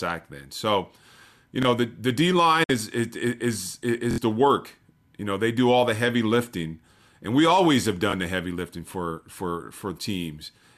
sack then. So, you know, the, the D line is, is, is, is the work. You know, they do all the heavy lifting. And we always have done the heavy lifting for, for, for teams